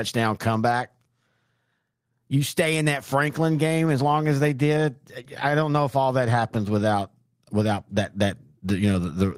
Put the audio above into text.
touchdown comeback. You stay in that Franklin game as long as they did. I don't know if all that happens without without that that the, you know the, the